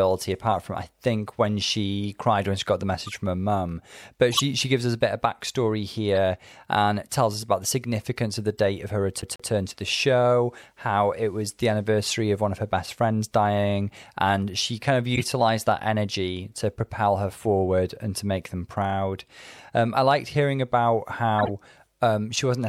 vulnerability apart from I think when she cried when she got the message from her mum. But she she gives us a bit of backstory here and tells us about the significance of the date of her return to the show, how it was the anniversary of one of her best friends dying, and she kind of utilized that energy to propel her forward and to make them proud. Um, I liked hearing about how um, she wasn't